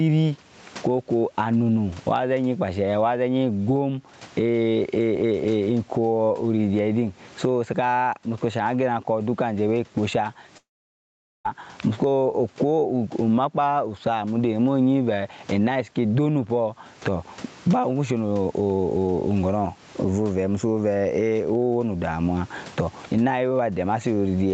kɔɔ anunu wazɛ yi kpashɛ wazɛ gyi gum. enkɔɔ oridai din sɔɔ saka musu shang asɛrang kɔɔ dukan jɛ wa kpɔɔsha ba musuku kɔɔ mankpa osa mudai mu enyi vɛi enal siki dup nupɔɔ tɔɔ ba mushɛ nɔɔ ogɔnɔɔ ovu vɛi musu vɛi owɛ nu damuwa tɔɔ enai eba dɛmasit oridai